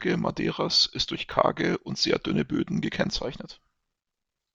Madeiras ist durch karge und sehr dünne Böden gekennzeichnet.